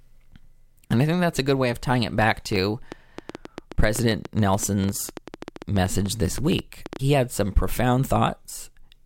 And I think that's a good way of tying it back to President Nelson's message this week. He had some profound thoughts